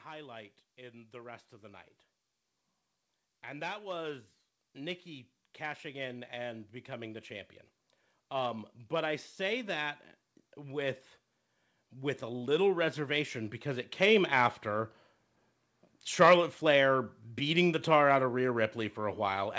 highlight in the rest of the night. And that was Nikki cashing in and becoming the champion. Um, but I say that with with a little reservation because it came after Charlotte Flair beating the tar out of Rhea Ripley for a while,